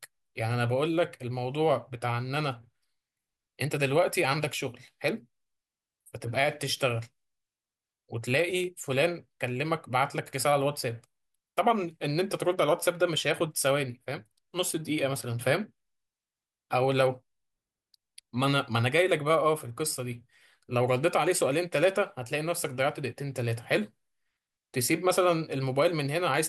يعني انا بقول لك الموضوع بتاع ان انا انت دلوقتي عندك شغل حلو فتبقى قاعد تشتغل وتلاقي فلان كلمك بعت لك رساله على الواتساب طبعا ان انت ترد على الواتساب ده مش هياخد ثواني فاهم نص دقيقه مثلا فاهم او لو ما انا ما انا جاي لك بقى اه في القصه دي لو رديت عليه سؤالين ثلاثه هتلاقي نفسك ضيعت دقيقتين ثلاثه حلو تسيب مثلا الموبايل من هنا عايز